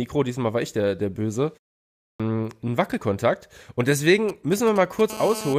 Mikro, diesmal war ich der, der Böse, ähm, einen Wackelkontakt. Und deswegen müssen wir mal kurz ausholen.